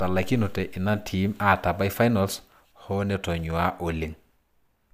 Etalaikinote ina tiim aatabai finals hoo netonyuaa oleng.